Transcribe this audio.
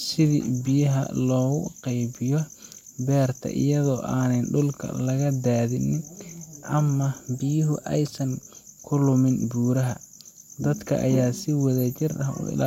sidii biyaha loogu qaybiyo beerta iyadoo aanay dhulka laga daadin ama biyuhu aysan ku luminin buuraha. Dadka ayaa si wadajir ah u